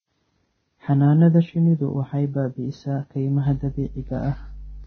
Xannaanada shinnidu waxay baabi'isaa kaymaha dabiiciga ah.